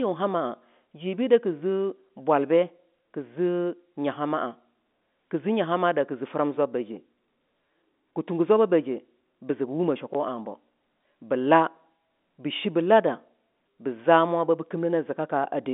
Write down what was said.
ayun hama jii bin daki ze bwalbe kii ze nyahama a kizi nyahamadi kii zii fram zwabba je ki tugu zwababaje bi zi bu wumeh shwaku abo biila bii she bilada bii zamuwa babi kimnine zikakaa